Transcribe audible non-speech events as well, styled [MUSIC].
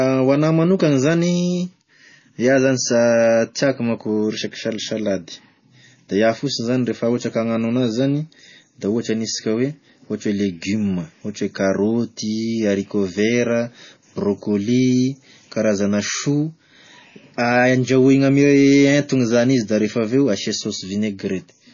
anahy manokagny zany, ià zany sa tiàko manko resaky salisalady, da ià fosiny zany refa ohatry ka agnano anazy zany, da ohatry aniasika oe ohatry oe legioma ohatry oe: karôty, harikô vèra, brokôly, karazana chou, [HESITATION] andrahogny ame [HESITATION] entogna zany izy da refa aveo asia sôsy vinegrety.